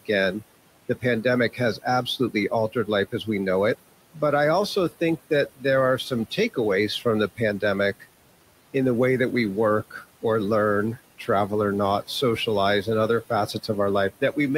again. The pandemic has absolutely altered life as we know it. But I also think that there are some takeaways from the pandemic in the way that we work or learn, travel or not, socialize, and other facets of our life that we